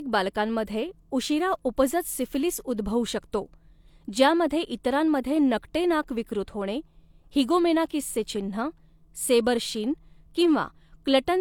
बालकांमध्ये उशीरा उपजत सिफिलीस उद्भवू शकतो, ज्यामध्ये इतरांमध्ये नकटे नाक विकृत होणे, हिगोमेनाकिसचे चिन्ह, सेबर शिन किंवा क्लटनचे